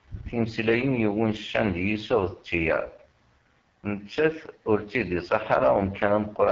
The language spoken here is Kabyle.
Timeslayin yewwin ccan d yiseɣ d tiyaḍ, nettat ur tt-id-iṣṣaḥ ara umkan ameqqran